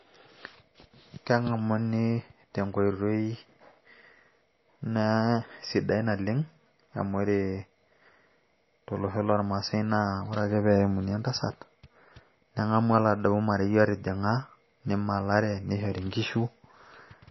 keng'amuni tenkoitoi naa sidai naleng amu ore tolosho lormaasay naa ore ake peeyemuni entasat neng'amu oladuo marei otijing'a nimalare nishori inkishu